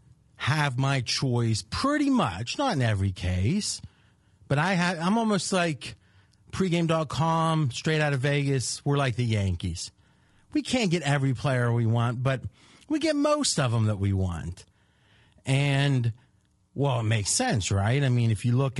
have my choice pretty much, not in every case, but I have, I'm almost like pregame.com, straight out of Vegas. We're like the Yankees. We can't get every player we want, but we get most of them that we want. And well, it makes sense, right? I mean, if you look